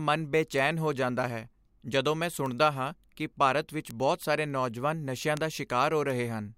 ਮਨ ਬੇਚੈਨ ਹੋ ਜਾਂਦਾ ਹੈ ਜਦੋਂ ਮੈਂ ਸੁਣਦਾ ਹਾਂ ਕਿ ਭਾਰਤ ਵਿੱਚ ਬਹੁਤ ਸਾਰੇ ਨੌਜਵਾਨ ਨਸ਼ਿਆਂ ਦਾ ਸ਼ਿਕਾਰ ਹੋ ਰਹੇ ਹਨ।